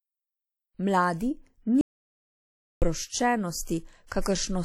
Mladi sproščenosti, kakršno